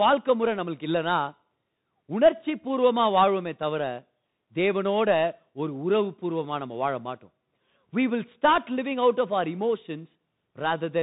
வாழ்க்கை முறை நம்மளுக்கு இல்லைன்னா உணர்ச்சி பூர்வமாக வாழ்வோமே தவிர தேவனோட ஒரு உறவு பூர்வமாக நம்ம வாழ மாட்டோம் we will start living out of our emotions rather